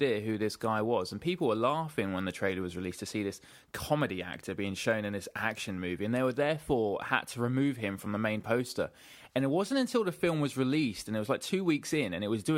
who this guy was, and people were laughing when the trailer was released to see this comedy actor being shown in this action movie, and they were therefore had to remove him from the main poster. And it wasn't until the film was released, and it was like two weeks in, and it was doing